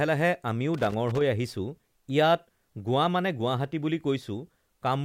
লাহে আমিও ডাঙৰ হৈ আহিছোঁ, ইয়াতে গুৱা মানে গুৱাহাটী বুলি কৈছোঁ কামৰূপ